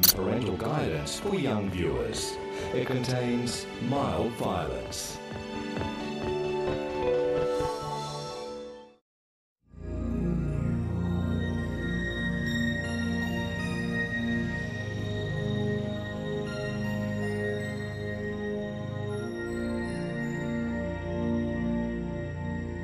parental guidance for young viewers. It contains mild violence.